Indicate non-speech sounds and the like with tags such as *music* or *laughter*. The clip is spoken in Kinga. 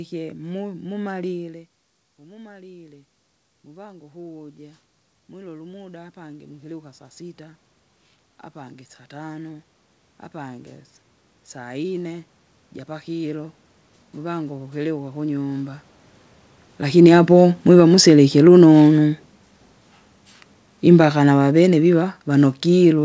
mumumalile, pumumalile, muvangu uhuuja, mwilule umuda apangi mkiliuka sasita, apangi satano, apangi sa- sainne japakilo *noise* muvangi ukiliuka kunyumba. Lakini apo mwiva musikile ulunonu, imbaka navavene viva vanokirwe.